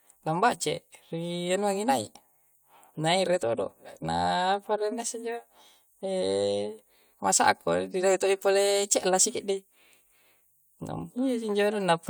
lambace' rianuangi nai', na ere todo', na aparennasse injo? masako. Ni dahu todo'i pole ce'la sikiddi'. Iya ji njo anunna